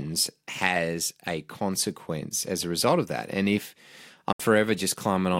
has a consequence as a result of that. And if I'm forever just climbing